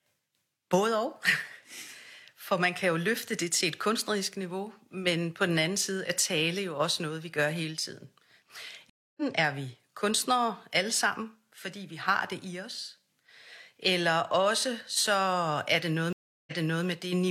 Både og. For man kan jo løfte det til et kunstnerisk niveau, men på den anden side er tale jo også noget, vi gør hele tiden. Enten er vi kunstnere alle sammen, fordi vi har det i os, eller også så er det noget med det